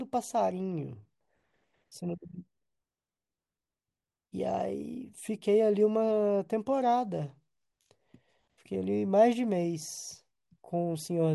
do Passarinho. Se não- E aí fiquei ali uma temporada. Fiquei ali mais de mês com o senhorzinho